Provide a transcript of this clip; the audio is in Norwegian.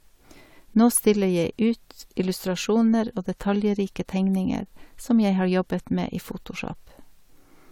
Nå stiller jeg ut illustrasjoner og detaljrike tegninger som jeg har jobbet med i photoshop.